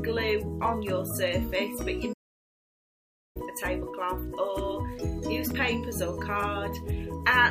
glue on your surface but you a tablecloth or newspapers or card and